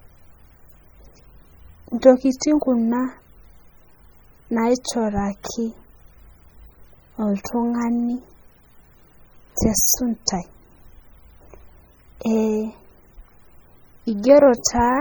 ntokitin Kuna naishoraki oltungani tesuntai.ee igero taa